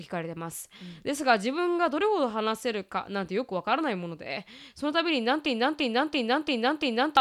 聞かれてます、うん、ですが自分がどれほど話せるかなんてよくわからないものでその度に何とか